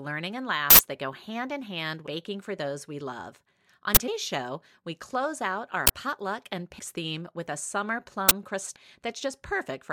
learning, and laughs that go hand in hand baking for those we love. On today's show, we close out our potluck and picnics theme with a summer plum crostata that's just perfect for